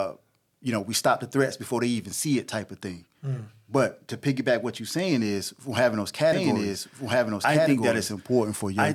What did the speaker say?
you know, we stop the threats before they even see it, type of thing. Mm. But to piggyback what you're saying is from having those categories. I think that it's important for your